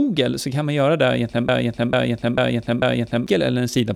Google så kan man göra det egentligen artikel eller en sida på